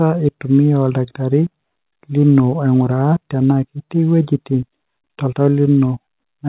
itumia oldakitari lino ainguraa tenaa ketii iweujitin toltau lino